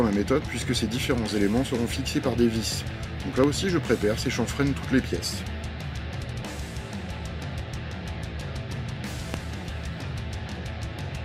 la méthode puisque ces différents éléments seront fixés par des vis, donc là aussi je prépare ces chanfreines toutes les pièces.